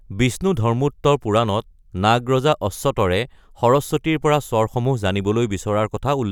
বিষ্ণুধৰ্মোত্তৰ পুৰাণত, নাগ ৰজা অশ্বতৰে সৰস্বতীৰ পৰা স্বৰসমূহ জানিবলৈ বিচৰাৰ কথা